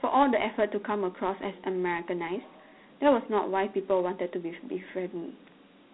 for all the effort to come across as Americanised that was not why people wanted to befriend me